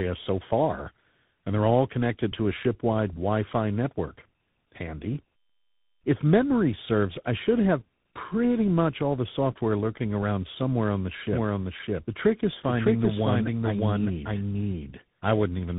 so far, and they're all connected to a shipwide Wi Fi network. Handy. If memory serves, I should have pretty much all the software lurking around somewhere on the ship. The trick is finding the one I need. I wouldn't even